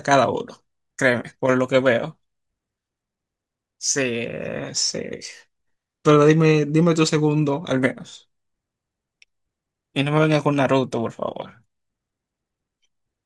cada uno, créeme, por lo que veo. Sí, sí. Pero dime, dime tu segundo, al menos. Y no me vengas con Naruto, por favor.